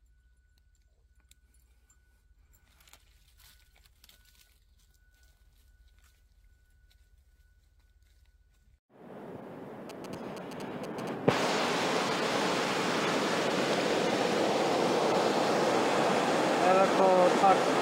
medical